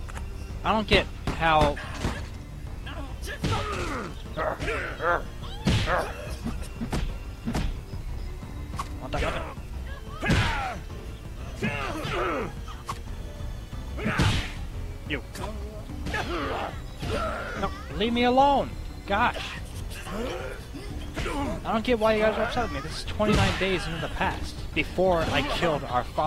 I don't get how... Want that weapon? You. No, leave me alone! Gosh! I don't get why you guys are upset with me. This is 29 days into the past, before I killed our father